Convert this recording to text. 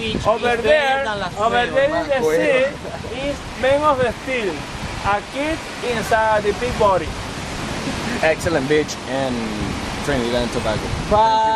Beach over is there, than Las Over Cuevas. there in the sea is men of steel. A kid inside the big body. Excellent beach and Trinidad and Tobago. Bye. Thank